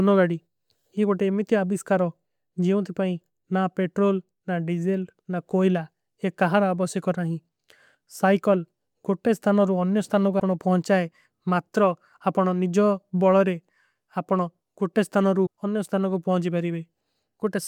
ସୁନୋ ଗଡୀ ଯେ କୋଟେ ଏମିତ୍ଯା ଅବିସ୍କାରୋ ଜୀଵନ୍ତେ ପାଈ। ନା ପେଟ୍ରୋଲ ନା ଡିଜଲ ନା କୋଈଲା ଯେ କହାର ଆବସେ କର ରହୀ ସାଇକଲ। କୋଟେ ସ୍ଥାନୋର ଅନ୍ଯ ସ୍ଥାନୋର କୋ ଅପନୋ ପହୁଂଚାଏ ମାତ୍ରଓ ଅପନୋ ନିଜଵ। ବଲରେ ଅପନୋ କୋଟେ ସ୍ଥାନୋର ଅନ୍ଯ ସ୍ଥାନୋର କୋ ପହୁଂଚାଏ କୋଟେ